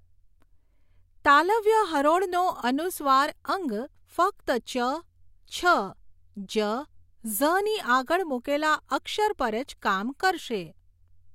તાલવ્ય હરોળનો અનુસ્વાર ઞ્ ફક્ત ચ છ જ ઝની આગળ મૂકેલા અક્ષર પર જ કામ કરશે